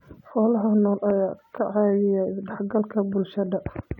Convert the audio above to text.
Xoolaha nool ayaa ka caawiya isdhexgalka bulshada.